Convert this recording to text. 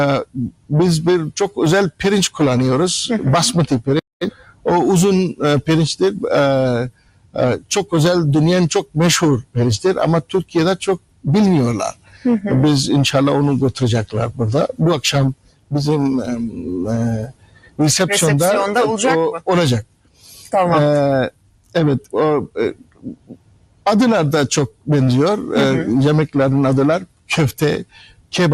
biz bir çok özel pirinç kullanıyoruz. Basmati pirinç. O uzun e, pirinçtir. E, e, çok özel dünyanın çok meşhur pirinçtir ama Türkiye'de çok bilmiyorlar. Hı Biz inşallah onu götürecekler burada. Bu akşam bizim e, resepsiyonda, resepsiyonda olacak o, mı? Olacak. Tamam. E, evet. O, e, adılar da çok benziyor. E, hı hı. E, yemeklerin adılar köfte, kebap.